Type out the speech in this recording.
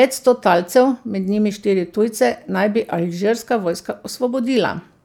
Več sto talcev, med njimi štiri tujce, naj bi alžirska vojska osvobodila.